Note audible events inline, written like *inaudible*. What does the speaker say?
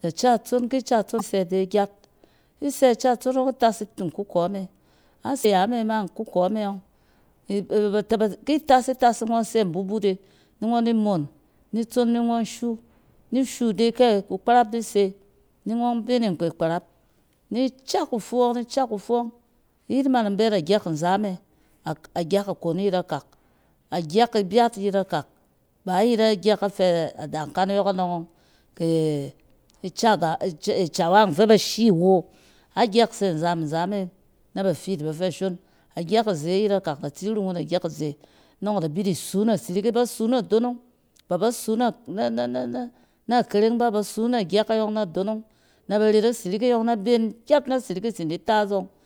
da cat son, ki cat son isɛɛ ide gyat. I sɛɛ ca itson ɔng itas nkukɔ me, a se yame ma nkukɔ me yɔng *unintelligible* kit as-itas ni ngɔn sɛɛ mbutut e ni ngɔn di moon nit son ni ngɔn shu, ni shu de kɛ kukparap di se ni ngɔn be ni nkpe kparap ni ca kufu ɔng, ni ca kufu ɔng. Iyit man in bet agyɛk nzame-agyɛt akon yet akak, agyɛt ibyat yet akak, baa yet agyɛt afɛ dankan yɔkɔnɔng ɔng ke *hesitation* ica ga-icawa yɔng fɛ bas hi wo. Agyɛt se nzam-nzam e na ba fiit bafɛ shon. Agyɛt aze yet akak da tsi rung ying agyɛt aze nɔng da bi di sun asirik e. Ba suu na donong b aba suu na-na-na-na kereng b aba suu na gyɛt e yɔng na donong, na ba ret asirik e yɔng na been gya na sirik e tson di ta zɔng.